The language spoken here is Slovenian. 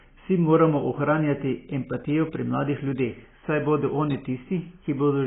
Vsi moramo ohranjati empatijo pri mladih ljudeh, saj bodo oni tisti, ki bodo